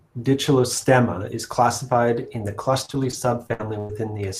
"Dichelostemma" is classified in the cluster-lily subfamily within the